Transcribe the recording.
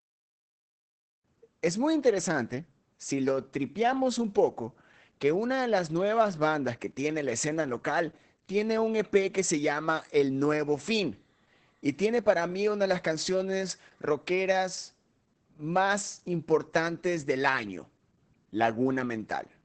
Es muy interesante, si lo tripeamos un poco, que una de las nuevas bandas que tiene la escena local tiene un EP que se llama El Nuevo Fin. Y tiene para mí una de las canciones rockeras más importantes del año, Laguna Mental.